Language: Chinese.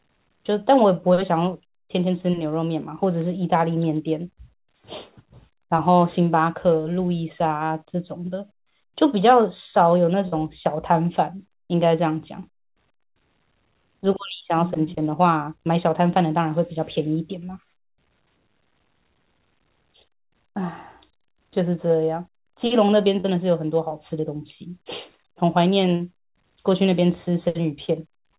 就但我也不会想要天天吃牛肉面嘛，或者是意大利面店，然后星巴克、路易莎这种的，就比较少有那种小摊贩，应该这样讲。如果你想要省钱的话，买小摊贩的当然会比较便宜一点嘛。唉，就是这样。基隆那边真的是有很多好吃的东西，很怀念过去那边吃生鱼片，